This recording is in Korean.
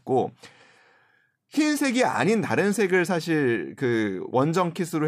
없고 흰색이 아닌 다른 색을 사실 그 원정 키스로